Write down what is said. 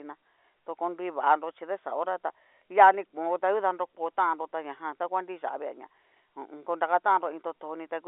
xhiinna, to konrui vaonro to ko ta xa hora tá, liani konnro ta hu danroko tannro, ta ñajan ta va nriyavia ña ho o on. konrakatanro iin totoni ta hu